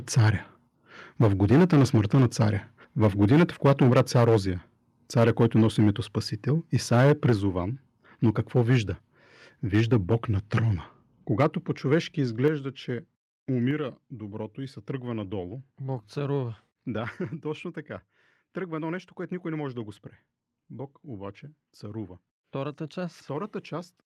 царя. В годината на смъртта на царя, в годината, в която умря цар Розия, царя, който носи името Спасител, Исаия е призован, но какво вижда? Вижда Бог на трона. Когато по-човешки изглежда, че умира доброто и се тръгва надолу. Бог царува. Да, точно така. Тръгва едно нещо, което никой не може да го спре. Бог обаче царува. Втората част? Втората част